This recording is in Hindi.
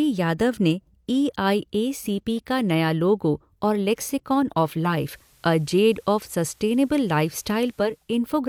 यादव ने E I A C P का नया लोगो और lexicon of life: A Z of sustainable lifestyle पर इंफ़ोग्राफ़िक